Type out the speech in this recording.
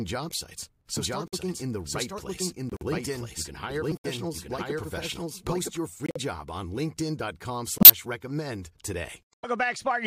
job sites. So start looking in the right place. LinkedIn, you can hire professionals like a professional. Post your free job on linkedin.com slash recommend today. Welcome back, Sparky's